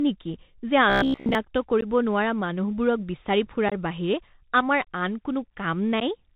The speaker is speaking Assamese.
নেকি যে আমি চিনাক্ত কৰিব নোৱাৰা মানুহবোৰক বিচাৰি ফুৰাৰ বাহিৰে আমাৰ আন কোনো কাম নাই?